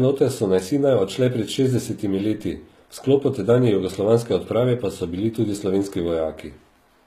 enote so na Sinaj odšle pred šestdesetimi leti, v sklopu tedanje jugoslovanske odprave pa so bili tudi slovenski vojaki.